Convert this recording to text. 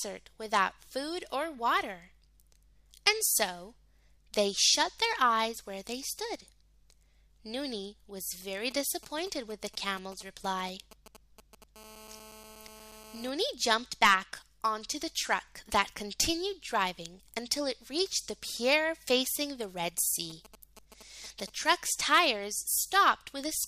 without food or water. And so they shut their eyes where they stood. Nooni was very disappointed with the camel's reply. Nooni jumped back onto the truck that continued driving until it reached the pier facing the Red Sea. The truck's tires stopped with a